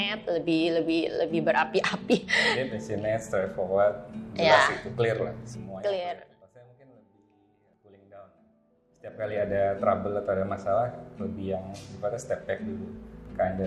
lebih lebih lebih berapi-api jadi passionate straightforward ya. jelas ya. itu clear lah semuanya clear. clear. mungkin lebih cooling down. Setiap kali ada trouble atau ada masalah, lebih yang sifatnya step back dulu,